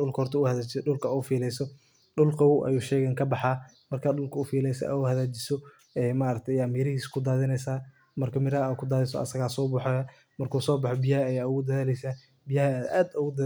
dhulka ertu u hedeysat dhulka u fiilayso dhulka u ay sheegeen ka baxaa marka dhulka u fiilayso u hedeeyay ayee maariti ya miiri isku daadineysa. Marka miir ayaan ku daadaysa asaggaasoo buxaya mar kuu soo bixi biyaha ay ugu dheeraysa biyaha aad ugu